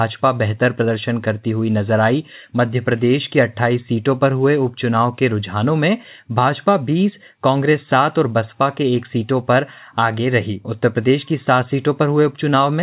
भाजपा बेहतर प्रदर्शन करती हुई नजर आई मध्य प्रदेश की अट्ठाईस सीटों पर हुए उपचुनाव के रुझानों में भाजपा बीस कांग्रेस सात और बसपा के एक सीटों पर आगे रही उत्तर प्रदेश की सात सीटों पर हुए उपचुनाव में